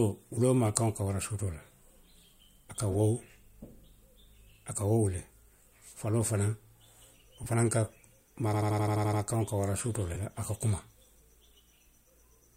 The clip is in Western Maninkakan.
wuloo maakaŋo ka wara suutoo la, a ka wowu, a ka wowu le. Faloo fanaŋ, wo fanaŋ ka, maakaŋo ka wara suutoo le la, a ka kuma.